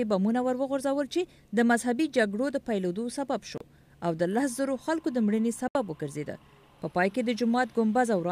بمونه ور وغورځول چې د مذهبي جګړو د پیلودو سبب شو او د لس زرو خلکو د مړینې سبب وګرځیده په پا پای کې د جماعت ګمباز ورانه